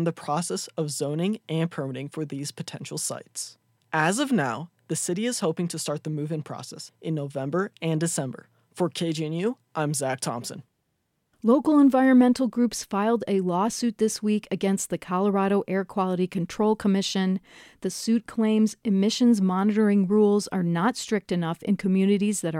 the process of zoning and permitting for these potential sites. As of now, the city is hoping to start the move in process in November and December. For KGNU, I'm Zach Thompson. Local environmental groups filed a lawsuit this week against the Colorado Air Quality Control Commission. The suit claims emissions monitoring rules are not strict enough in communities that